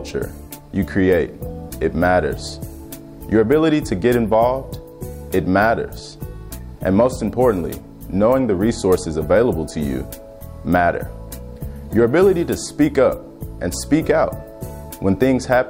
culture you create, it matters. Your ability to get involved, it matters. And most importantly, knowing the resources available to you matter. Your ability to speak up and speak out when things happen